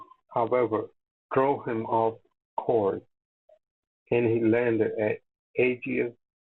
however, drove him off course, and he landed at Aigues-Mortes.